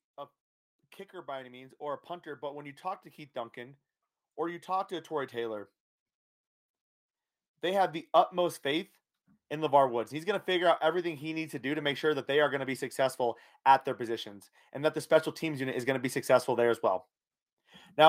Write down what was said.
a kicker by any means or a punter, but when you talk to Keith Duncan or you talk to Tory Taylor, they have the utmost faith in LeVar Woods. He's going to figure out everything he needs to do to make sure that they are going to be successful at their positions and that the special teams unit is going to be successful there as well. Now,